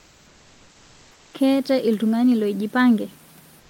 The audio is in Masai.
Keatai ltung'ani lojipange